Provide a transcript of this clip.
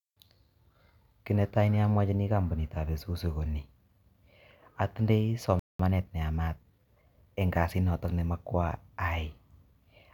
Ki netai ne amwachini kampunitab isuzu ko ni atindoi somanet ne yamat eng kasit notok nemekat aai